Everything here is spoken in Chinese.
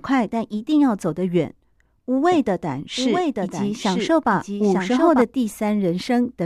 快，但一定要走得远，《无畏的胆识》，以及《享受吧五十后的第三人生》